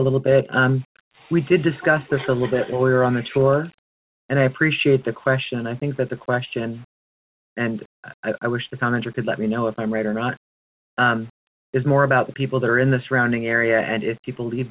little bit, um, we did discuss this a little bit while we were on the tour, and I appreciate the question. I think that the question, and I, I wish the commenter could let me know if I'm right or not, um, is more about the people that are in the surrounding area and if people leave the care